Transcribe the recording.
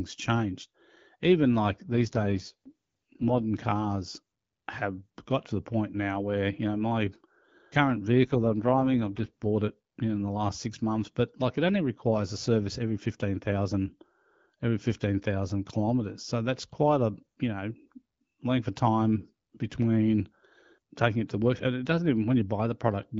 changed. Even like these days, modern cars have got to the point now where you know my current vehicle that I'm driving, I've just bought it in the last six months, but like it only requires a service every fifteen thousand every fifteen thousand kilometers. So that's quite a you know length of time between taking it to work. And it doesn't even when you buy the product